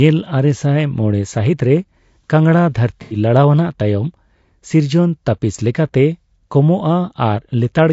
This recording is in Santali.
ᱜᱮᱞᱟᱨᱮᱥᱟᱭ ᱢᱚᱲᱮ ᱥᱟᱹᱦᱤᱛ ᱨᱮ ᱠᱟᱝᱲᱟ ᱫᱷᱟᱹᱨᱛᱤ ᱞᱟᱲᱟᱣᱱᱟ ᱛᱟᱭᱚᱢ ᱥᱤᱨᱡᱟᱹᱱ ᱛᱟᱹᱯᱤᱥ ᱞᱮᱠᱟᱞᱛᱮ ᱠᱚᱢᱚᱜᱼᱟ ᱟᱨ ᱞᱮᱛᱟᱲᱜᱮ